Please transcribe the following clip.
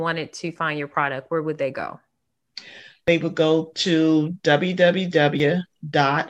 wanted to find your product, where would they go? They would go to